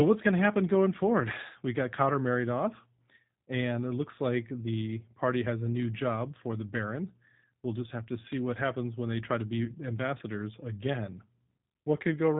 what's going to happen going forward? We got Cotter married off. And it looks like the party has a new job for the Baron. We'll just have to see what happens when they try to be ambassadors again. What could go